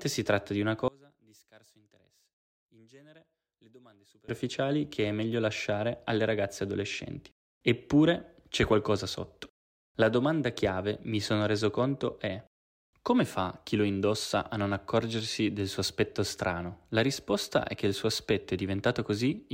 si tratta di una cosa di scarso interesse, in genere le domande superficiali che è meglio lasciare alle ragazze adolescenti. Eppure c'è qualcosa sotto. La domanda chiave, mi sono reso conto, è come fa chi lo indossa a non accorgersi del suo aspetto strano? La risposta è che il suo aspetto è diventato così